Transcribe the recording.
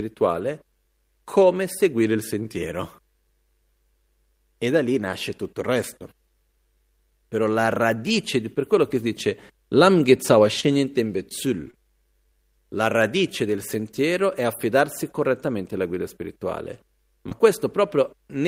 spirituale, come seguire il sentiero. E da lì nasce tutto il resto. Però la radice, per quello che si dice, la radice del sentiero è affidarsi correttamente alla guida spirituale. Ma questo proprio